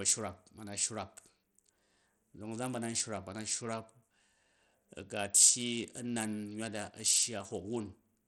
ba̱shrap ba na shrap shrap don a̱nzan ba na nshrwap a̱ ha tgyi a̱nan nywat a a̱ shya hywak wun.